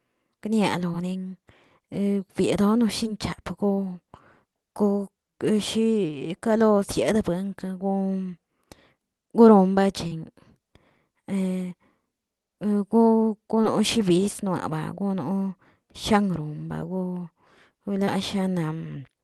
gnialonin piedono oshinchapgo kokꞌ eshi kalo siedebuenke gon gonon bachen, go- gono shibiz noaba gono shangron mago wilashanan,